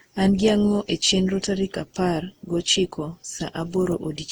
an gi ango' e chenro tarik apar go chiko saa aboro